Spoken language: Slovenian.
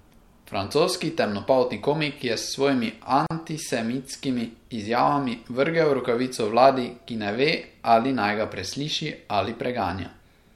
Francoski temnopolti komik je s svojimi antisemitskimi izjavami vrgel rokavico vladi, ki ne ve, ali naj ga presliši ali preganja.